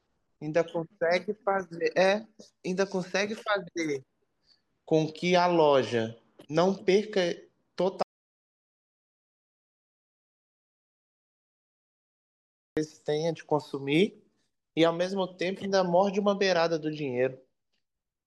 ainda consegue fazer, é, ainda consegue fazer com que a loja não perca totalmente vezes tenha de consumir e ao mesmo tempo ainda morde uma beirada do dinheiro.